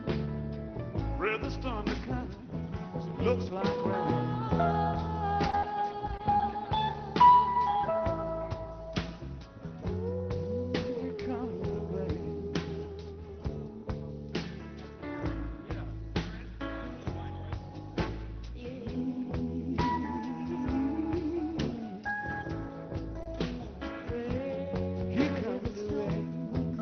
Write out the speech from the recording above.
Yeah. Rather cause it looks like